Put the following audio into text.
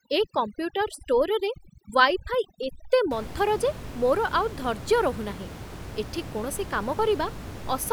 ଏ computer ଷ୍ଟୋର୍ରେ wifi ଏତେ ମନ୍ଥର ଯେ ମୋର ଆଉ ଧୈର୍ଯ୍ୟ ରହୁନାହିଁ। ଏଠି କୌଣସି କାମ କରିବା